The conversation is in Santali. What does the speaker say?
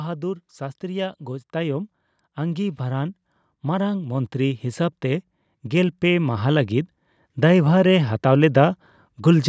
ᱵᱟᱦᱟᱫᱩᱨ ᱥᱟᱥᱛᱨᱤᱭᱟᱜ ᱜᱚᱡ ᱛᱟᱭᱚᱢ ᱟᱸᱜᱤᱵᱷᱟᱨᱟᱱ ᱢᱟᱨᱟᱝᱢᱚᱱᱛᱨᱤ ᱦᱤᱥᱟᱹᱵᱛᱮ ᱜᱮᱞ ᱯᱮ ᱢᱟᱦᱟ ᱞᱟᱹᱜᱤᱫ ᱫᱟᱭᱵᱷᱟᱨᱮ ᱦᱟᱛᱟᱣ ᱞᱮᱫᱟ